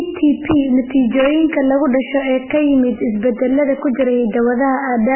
TTP, natiijooyinka lagu dhasho ee ka yimid isbeddellada ku jira hidda-wadaha